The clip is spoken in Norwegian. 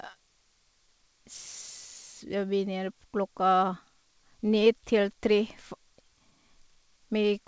s Jeg begynner p klokka ni til tre fo med